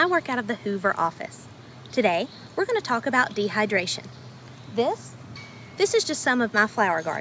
work out of the Hoover office. Today, we're going to talk about dehydration. This? This is just some of my flower garden.